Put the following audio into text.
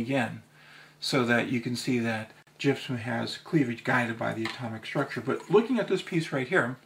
again so that you can see that gypsum has cleavage guided by the atomic structure. But looking at this piece right here,